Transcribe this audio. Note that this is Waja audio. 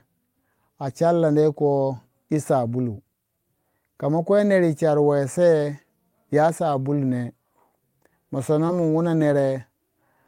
a char landa yoh koh yi sabulu kama kwei neru charwei sei ya sabulu neh ma sonoh mun wuna nere